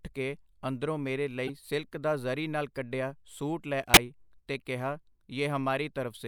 ਕੇ ਅੰਦਰੋਂ ਮੇਰੇ ਲਈ ਸਿਲਕ ਦਾ ਜ਼ਰੀ ਨਾਲ ਕੱਢਿਆ ਸੂਟ ਲੈ ਆਈ ਤੇ ਕਿਹਾ, ਯੇ ਹਮਾਰੀ ਤਰਫ਼